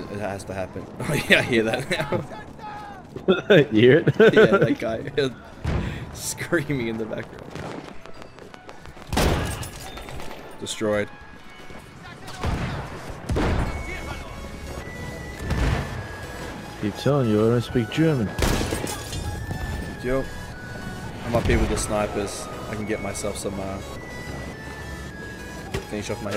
it has to happen. Oh yeah, I hear that now. you hear it? yeah, that guy screaming in the background. Destroyed. Keep telling you, I don't speak German. Yo, I'm up here with the snipers. I can get myself some uh, finish off my